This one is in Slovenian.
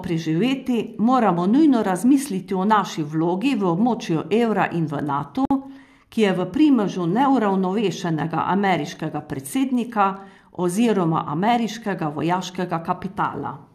preživeti, moramo nujno razmisliti o naši vlogi v območju evra in v Natu, ki je v primežu neuravnovešenega ameriškega predsednika oziroma ameriškega vojaškega kapitala.